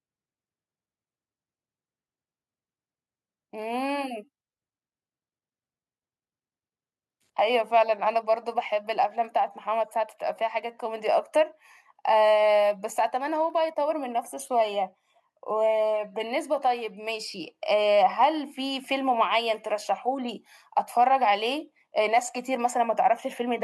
امم ايوه فعلا انا برضو بحب الافلام بتاعت محمد سعد بتبقى فيها حاجات كوميدي اكتر آه بس اتمنى هو بقى يطور من نفسه شويه وبالنسبة طيب ماشي آه، هل في فيلم معين ترشحولي اتفرج عليه آه، ناس كتير مثلا ما تعرفش الفيلم